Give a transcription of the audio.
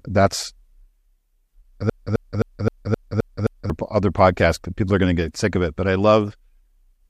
that's other podcasts, but people are going to get sick of it. But I love